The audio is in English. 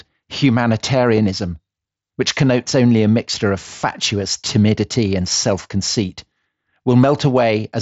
humanitarianism, which connotes only a mixture of fatuous timidity and self conceit, will melt away as